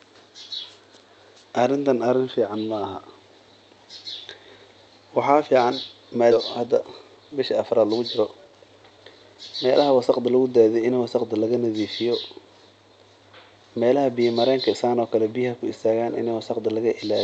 Arintah ari fican maaha wxa fican madama hada bishi afarat lagujiro melaha wasaqda lagudadiyo wasaqda laga nadifiyo melha biya marenka oo kale biyaha ku istagan ini wasaqda laga